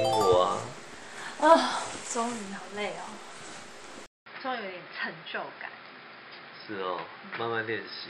我啊。啊，终于好累哦，终于有点成就感。是哦，慢慢练习